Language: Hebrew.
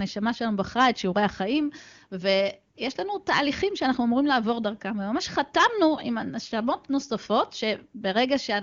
הנשמה שלנו בחרה את שיעורי החיים, ויש לנו תהליכים שאנחנו אמורים לעבור דרכם, וממש חתמנו עם הנשמות נוספות, שברגע